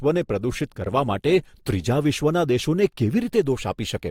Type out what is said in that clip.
વિશ્વને પ્રદૂષિત કરવા માટે ત્રીજા વિશ્વના દેશોને કેવી રીતે દોષ આપી શકે?